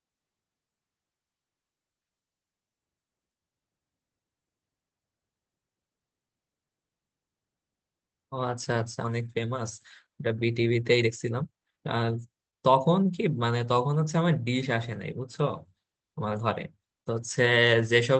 ও আচ্ছা আচ্ছা অনেক ফেমাস এটা বিটিভিতেই দেখছিলাম আর তখন কি মানে তখন হচ্ছে আমার ডিশ আসে নাই বুঝছো আমার ঘরে তো হচ্ছে যেসব